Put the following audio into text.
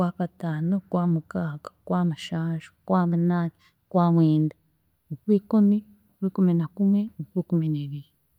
Okwakataano, Okwamukaaga, Okwamushanju, Okwamunaana, Okwamwenda, Okwikumi, Okwikuminakumwe, Okwikumineebiri.